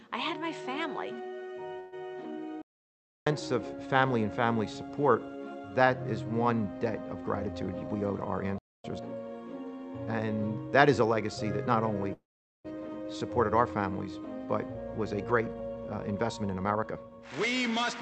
I had my family. sense of family and family support, that is one debt of gratitude we owe to our ancestors. And that is a legacy that not only supported our families, but was a great uh, investment in America. We must